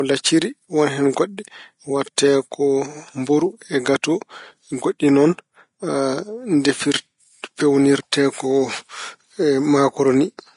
lacciri, won hen goɗɗe waɗtee ko e kato, goɗɗi noon ndefir- peewnirte ko maakoroni.